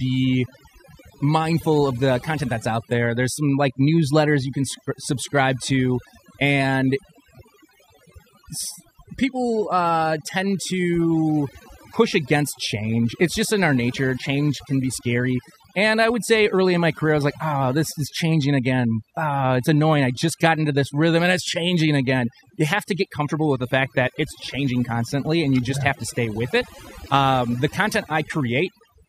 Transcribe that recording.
be mindful of the content that's out there. There's some like newsletters you can sc- subscribe to, and s- people uh, tend to push against change. It's just in our nature. Change can be scary. And I would say early in my career, I was like, ah, oh, this is changing again. Ah, oh, it's annoying. I just got into this rhythm and it's changing again. You have to get comfortable with the fact that it's changing constantly and you just yeah. have to stay with it. Um, the content I create